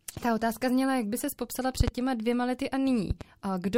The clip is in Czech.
ta otázka zněla, jak by se popsala před těma dvěma lety a nyní. A kdo